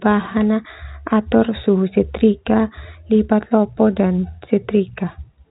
bahan ah, ator suhu setrika, lipat lopo dan setrika.